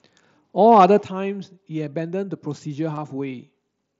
all other times it abandoned the procedure halfway